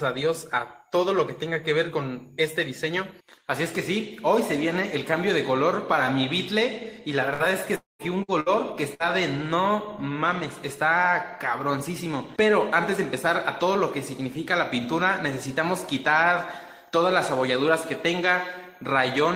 adiós a todo lo que tenga que ver con este diseño. Así es que sí, hoy se viene el cambio de color para mi Bitle y la verdad es que un color que está de no mames, está cabroncísimo. Pero antes de empezar a todo lo que significa la pintura, necesitamos quitar todas las abolladuras que tenga, rayones,